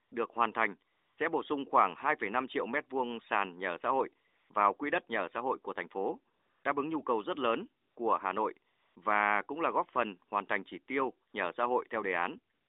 được hoàn thành sẽ bổ sung khoảng 2,5 triệu mét vuông sàn nhà ở xã hội vào quỹ đất nhà ở xã hội của thành phố, đáp ứng nhu cầu rất lớn của Hà Nội và cũng là góp phần hoàn thành chỉ tiêu nhà ở xã hội theo đề án.